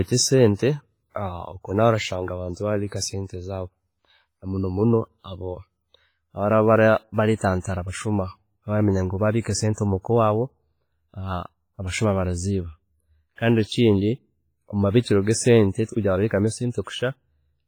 ryesente okwe niyo orashanga abantu barabiika esente zaabo muno muno abo abaraba baretantara abashuma baramanya ngu babiika esente zaabo omuka owaabo abashuma baraziiba. Kandi ekindo omumabiikiro ge sente tikugira ngu barabiikamu esente kusha,